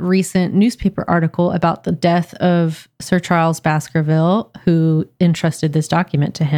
recent newspaper article about the death of Sir Charles Baskerville, who entrusted this document to